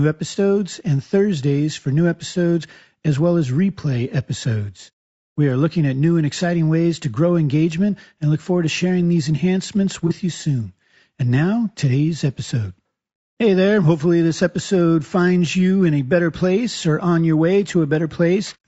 episodes and Thursdays for new episodes, as well as replay episodes. We are looking at new and exciting ways to grow engagement and look forward to sharing these enhancements with you soon. And now, today's episode. Hey there, hopefully, this episode finds you in a better place or on your way to a better place